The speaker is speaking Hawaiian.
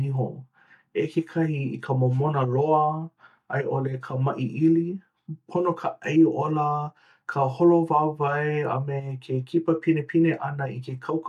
niho. ʻEha kekahi i ka momona loa a i ʻole ka maʻi ʻili. Pono ka ʻai ola, ka holo wāwae, a me ke kipa pinepine i ke kauka